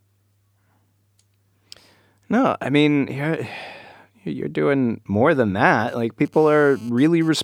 No, I mean, here, you're doing more than that. Like people are really